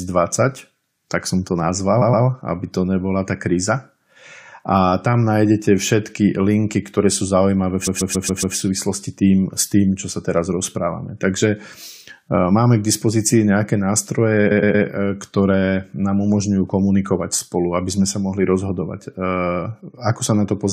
2020, tak som to nazval, aby to nebola tá kríza. A tam nájdete všetky linky, ktoré sú zaujímavé v súvislosti tým, s tým, čo sa teraz rozprávame. Takže uh, E, máme k dispozícii nejaké nástroje, e, ktoré nám umožňujú komunikovať spolu, aby sme sa mohli rozhodovať. E, ako sa na to